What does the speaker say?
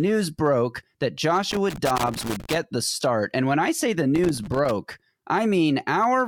news broke that Joshua Dobbs would get the start. And when I say the news broke, I mean, our